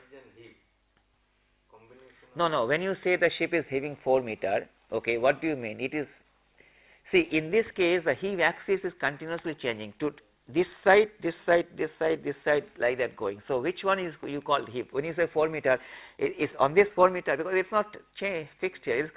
No, no. When you say the ship is heaving four meter, okay, what do you mean? It is. See, in this case, the heave axis is continuously changing. To this side, this side, this side, this side like that going. So, which one is you call heave? When you say 4 meter, it is on this 4 meter because it is not fixed here, it is